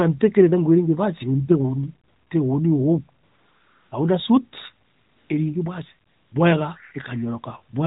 ntiikirite nguo iriingi basi uuni nti uuni, ti uuni oou Kaunda suti, iringi basi bwega, ikanyoroka